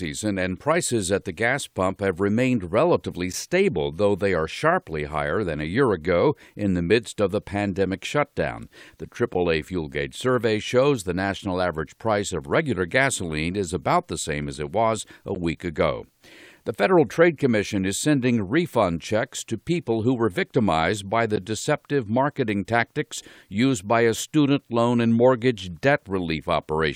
season, and prices at the gas pump have remained relatively stable, though they are sharply higher than a year ago in the midst of the pandemic shutdown. The AAA fuel gauge survey shows the national average price of regular gasoline is about the same as it was a week ago. The Federal Trade Commission is sending refund checks to people who were victimized by the deceptive marketing tactics used by a student loan and mortgage debt relief operation.